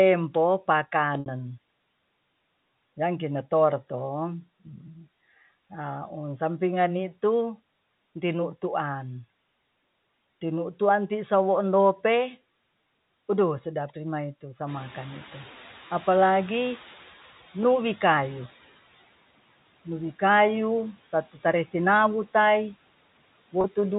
tempo pakanen yangkinetoreto sampingan nitu tinutuan tinutuan ti sowo endope odo sedap remai itu sa makan itu apalagi nubi kayu nubi kayu satu tare sinabui tai